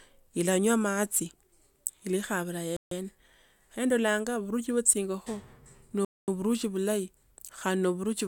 ilanyoa matsi, eli khapera yeni. Ee ndolangia burutsi bwe tsing'okho, no burutsi bulahi ,khandi no burutsi